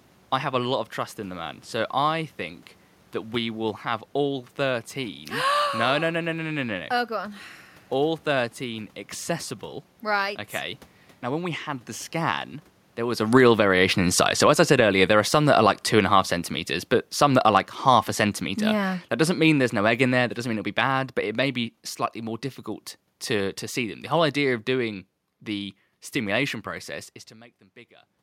I have a lot of trust in the man. So I think that we will have all 13. no, no, no, no, no, no, no, no. Oh, go on all 13 accessible. Right. Okay. Now, when we had the scan, there was a real variation in size. So, as I said earlier, there are some that are like two and a half centimeters, but some that are like half a centimeter. Yeah. That doesn't mean there's no egg in there. That doesn't mean it'll be bad, but it may be slightly more difficult to to see them. The whole idea of doing the stimulation process is to make them bigger